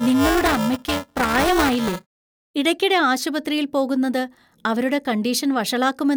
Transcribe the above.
നിങ്ങളുടെ അമ്മയ്ക്ക് പ്രായമായില്ലേ? ഇടയ്ക്കിടെ ആശുപത്രിയില്‍ പോകുന്നത് അവരുടെ കണ്ടീഷൻ വഷളാക്കുമെന്ന്